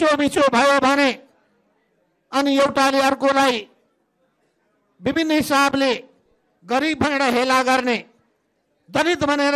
थिचोमिचो भयो भने अनि एउटाले अर्कोलाई विभिन्न हिसाबले गरिब भनेर हेला गर्ने दलित भनेर